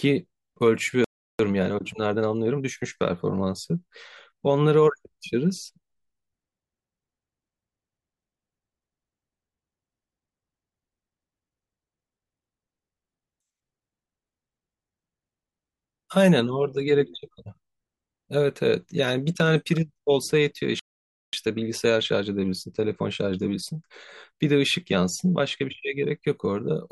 Ki ölçüyorum yani ölçümlerden anlıyorum düşmüş performansı. Onları oraya taşırız. Aynen orada gerek Evet evet. Yani bir tane priz olsa yetiyor işte bilgisayar şarj edebilsin, telefon şarj edebilsin. Bir de ışık yansın. Başka bir şeye gerek yok orada.